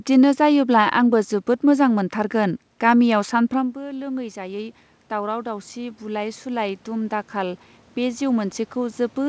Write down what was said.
बिब्दिनो जायोब्ला आंबो जोबोद मोजां मोनथारगोन गामियाव सानफ्रामबो लोङै जायै दावराव दावसि बुलाय सुलाय दुम दाखाल बे जिउ मोनसेखौ जोबोद